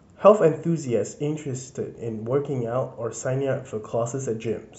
health enthusiasts interested in working out or signing up for classes at gyms